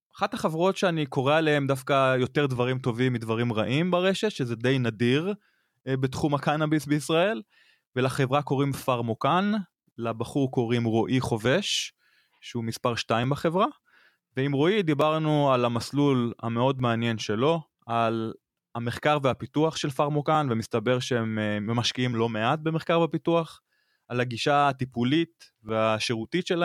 אחת החברות שאני קורא עליהן דווקא יותר דברים טובים מדברים רעים ברשת שזה די נדיר uh, בתחום הקנאביס בישראל ולחברה קוראים פרמוקן לבחור קוראים רועי חובש שהוא מספר 2 בחברה ועם רועי דיברנו על המסלול המאוד מעניין שלו על המחקר והפיתוח של פרמוקן ומסתבר שהם אה, משקיעים לא מעט במחקר ופיתוח על הגישה הטיפולית והשירותית